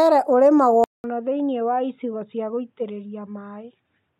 ũrĩmagwo mũno thĩiniĩ wa icigo cia gũitĩrĩria maaĩ.